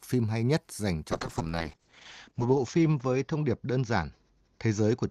phim hay nhất dành cho tác phẩm này. Một bộ phim với thông điệp đơn giản, thế giới của